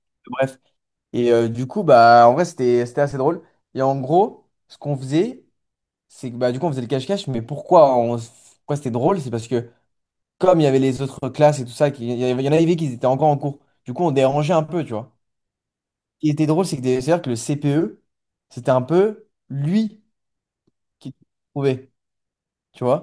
bref. Et euh, du coup, bah, en vrai, c'était, c'était assez drôle. Et en gros, ce qu'on faisait, c'est que, bah, du coup, on faisait le cache-cache, mais pourquoi, on, s- pourquoi c'était drôle? C'est parce que, comme il y avait les autres classes et tout ça, qui- il y, avait- il y en avait qui étaient encore en cours. Du coup, on dérangeait un peu, tu vois. qui était drôle, c'est que des- c'est-à-dire que le CPE, c'était un peu lui qui trouvait, tu vois?